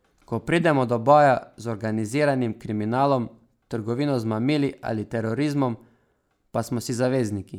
Ko pridemo do boja z organiziranim kriminalom, trgovino z mamili ali terorizmom, pa smo si zavezniki.